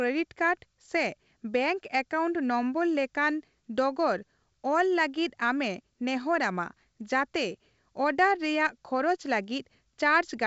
credit card ᱥᱮ bank account number ᱞᱮᱠᱟᱱ ᱰᱚᱜᱚᱨ ᱚᱞ ᱞᱟᱹᱜᱤᱫ ᱟᱢᱮ ᱱᱮᱦᱚᱨ ᱟᱢᱟ ᱡᱟᱛᱮ ᱚᱰᱟᱨ ᱨᱮᱭᱟᱜ ᱠᱷᱚᱨᱚᱪ ᱞᱟᱹᱜᱤᱫ ᱪᱟᱨᱡᱽ